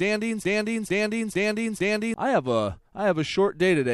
standings. I have a I have a short day today.